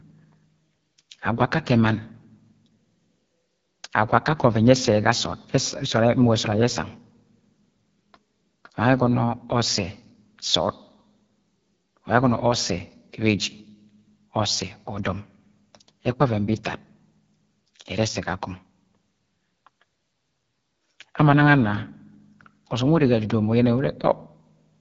agwa akakẹ mann, agwa akakẹ ọvẹn yẹ ẹssẹ yẹ ga sọọd ye emug esọọd ayọ, esang wa ayẹ ọsse sọọd, wa aye ẹgọnọ ọssẹ ebeji, ọssẹ ọdọm, ẹkpọ ọvẹn bẹ itad ẹrẹ esse ga kọng ama nang ana osom wu urre ga edudu ma uyẹnẹ yẹ urẹ oh